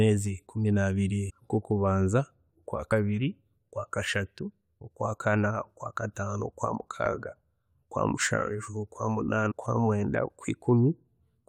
ameezi ikumi nabiri, okwokubanza, okwakabiri, okwakashatu, okwakana, okwakataano, okwamukaaga, okwamushanju, okwamunaana, okwamwenda, okwiikumi,